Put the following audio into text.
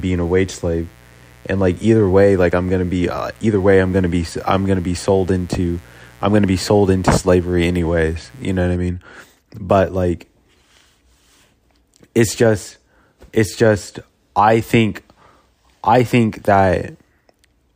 being a wage slave, and like either way like I'm gonna be uh, either way I'm gonna be I'm gonna be sold into I'm gonna be sold into slavery anyways. You know what I mean? But like it's just it's just I think I think that